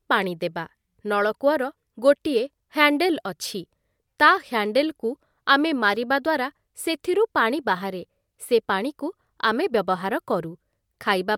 ପାଣି ଦେବା । ନଳକୂଅର ଗୋଟିଏ ହ୍ୟାଣ୍ଡେଲ୍ ଅଛି, ତା' ହ୍ୟାଣ୍ଡେଲ୍‌କୁ ଆମେ ମାରିବା ଦ୍ଵାରା ସେଥିରୁ ପାଣି ବାହାରେ, ସେ ପାଣିକୁ ଆମେ ବ୍ୟବହାର କରୁ ଖାଇବା